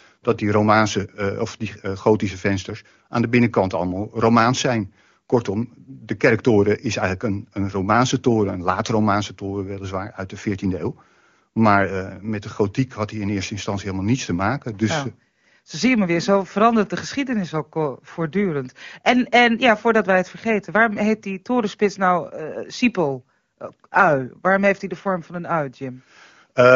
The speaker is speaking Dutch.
dat die Romaanse, eh, of die eh, gotische vensters aan de binnenkant allemaal Romaans zijn. Kortom, de kerktoren is eigenlijk een, een Romaanse toren, een laat Romaanse toren weliswaar, uit de 14e eeuw. Maar eh, met de gotiek had hij in eerste instantie helemaal niets te maken. Dus, ja. Zo zie je maar weer, zo verandert de geschiedenis ook voortdurend. En, en ja, voordat wij het vergeten, waarom heet die torenspits nou Siepel? Eh, ui. Waarom heeft hij de vorm van een ui, Jim? Eh,